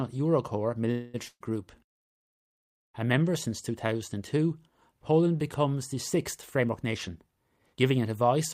Eurocorps military group. A member since 2002, Poland becomes the sixth framework nation, giving it a voice